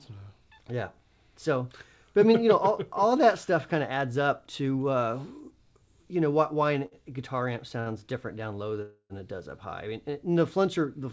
now. Yeah. So, but I mean, you know, all, all that stuff kind of adds up to, uh, you know, what, why a guitar amp sounds different down low than it does up high. I mean, the Fletcher, the